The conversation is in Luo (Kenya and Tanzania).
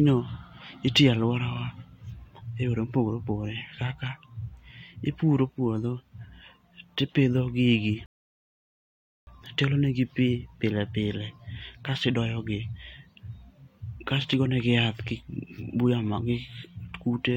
itiyo e aluorawa eyore mopogore opogore kaka ipuro puodho to ipidho gigi. To iolo negi pi pile pile kas to idoyo gi. Kae to igoyo negi yath kik buya ma kik kute